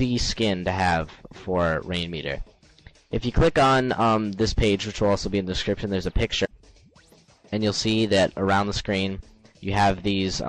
the skin to have for Rainmeter. If you click on um, this page, which will also be in the description, there's a picture, and you'll see that around the screen you have these,